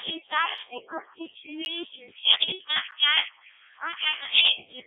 étage est constitué d'une série d'arcades encadrées de